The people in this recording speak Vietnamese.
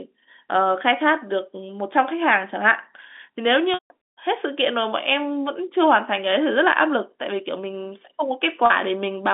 ờ, khai thác được 100 khách hàng chẳng hạn thì nếu như hết sự kiện rồi mà em vẫn chưa hoàn thành cái đấy thì rất là áp lực tại vì kiểu mình sẽ không có kết quả để mình báo